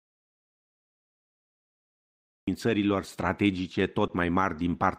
amenințărilor strategice tot mai mari din partea